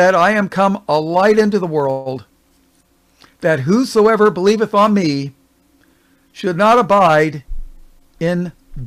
said, I am come a light into the world, that whosoever believeth on me should not abide in